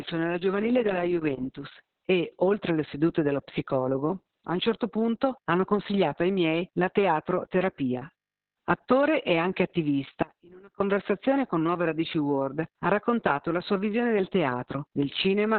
nella giovanile della Juventus e, oltre alle sedute dello psicologo, a un certo punto hanno consigliato ai miei la teatro-terapia. Attore e anche attivista, conversazione con Nuove Radici World, ha raccontato la sua visione del teatro, del cinema,